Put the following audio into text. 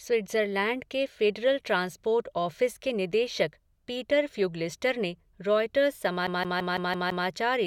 Switzerland के Federal Transport Office के निदेशक, पीटर फ़्यूगलिस्टर ने, रॉयटर्स समाचार